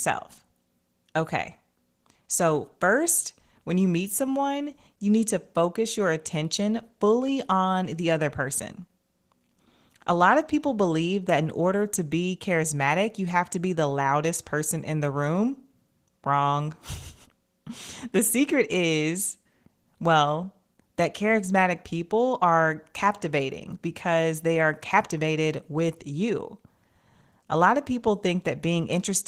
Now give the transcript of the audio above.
yourself. Okay, so, first, when you meet someone, you need to focus your attention fully on the other person. A lot of people believe that in order to be charismatic, you have to be the loudest person in the room. Wrong. the secret is, well, that charismatic people are captivating because they are captivated with you. A lot of people think that being interesting,